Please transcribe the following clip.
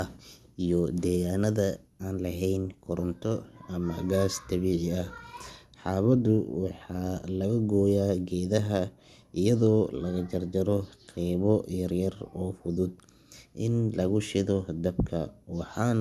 ah iyo deegaannada aan lahayn koronto ama gaas dabiici ah. Xaabadu waxaa laga gooyaa geedaha iyadoo lagu jarjaro qaybo yaryar oo fudud in lagu shido dabka, waxaana